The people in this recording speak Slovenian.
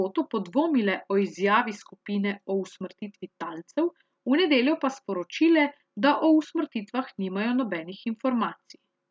soboto podvomile o izjavi skupine o usmrtitvi talcev, v nedeljo pa sporočile, da o usmrtitvah nimajo nobenih informacij.